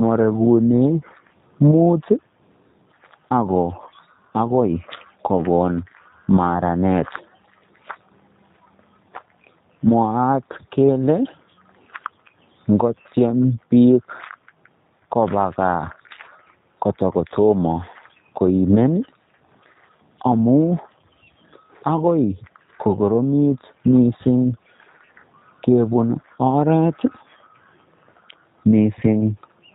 chemorekunen muut akoi kokon maranet, mwaat kelee ngotiem biik kobaa kaa kotokotomo koimen amun akoi kokoromit mising kebun oreet mising